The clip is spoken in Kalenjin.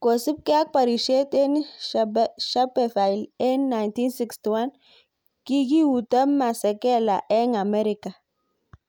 Kosupkei ak porishet env Sharperville eng 1961,Kikiuto Masekela eng Amerika